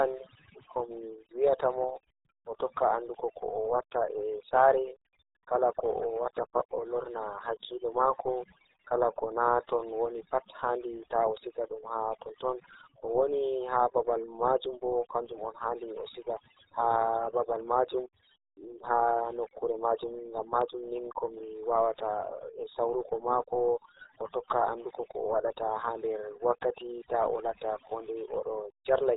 Aran ni komi wiyataa mo o tokka andugo ko owadata So mbaɗɗo maa ena yiya waɗtude ko ɓuri cuɓaare e jokkondirde caɗeele e waɗndiraaɗi ngam ngam. Miɗo waɗtiraa: Yo anndu goɗɗi caɗeele nder wuro maa kala yimi. Yo waɗtu jamiraa kooɗe maa ɗooɓon ngam njokki waɗndiraaɗi maa e ɗe waɗtu ngoni ndombu maa. Yo kulnii fuu waɗtu haɓɓinde caɗeele ɗe njibɓi e ngun anndi ɗum. Yo waɗtu galɓude sabu no woni faaɓtirde wuro ngam ceertu